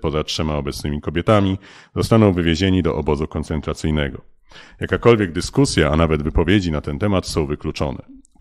poza trzema obecnymi kobietami, zostaną wywiezieni do obozu koncentracyjnego. Jakakolwiek dyskusja, a nawet wypowiedzi na ten temat są wykluczone.